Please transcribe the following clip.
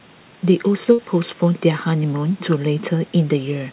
they also postponed their honeymoon to later in the year